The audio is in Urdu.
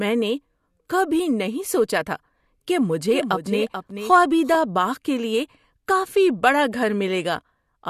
میں نے کبھی نہیں سوچا تھا کہ مجھے اپنے خوابیدہ باغ کے لیے کافی بڑا گھر ملے گا،